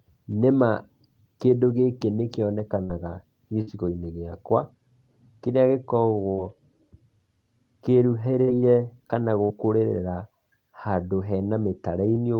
Nĩma, kĩndũ gĩkĩ nĩkĩonekanaga gĩcigo-inĩ gĩakũa. Kĩrĩa gĩkoragũo kĩruhĩrĩire, kana gũkũrĩrĩra, handũ he na mĩtare-inĩ